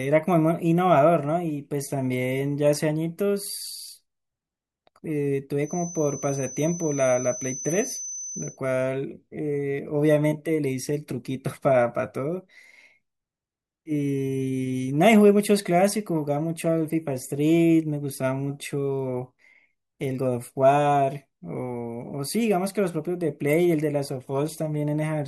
era como muy innovador, ¿no? Y pues también ya hace añitos eh, tuve como por pasatiempo la, la Play tres la cual eh, obviamente le hice el truquito para todo. Y nada, y jugué muchos clásicos, jugaba mucho al FIFA Street, me gustaba mucho el God of War, o, o sí, digamos que los propios de Play, el de Last of Us también en esa